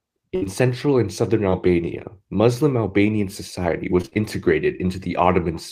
In central and southern Albania, Muslim Albanian society was integrated into the Ottoman